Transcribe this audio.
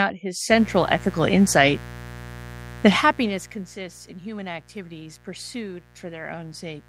out his central ethical insight that happiness consists in human activities pursued for their own sake.